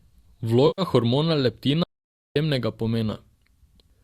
Vloga hormona leptina izjemnega pomena.